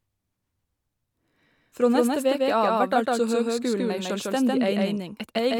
Frå neste veke av vert altså høgskulen ei sjølvstendig eining , eit eige